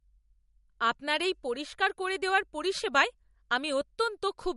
আপনার এই পরিষ্কার করে দেওয়ার পরিষেবায় আমি অত্যন্ত ক্ষুব্ধ।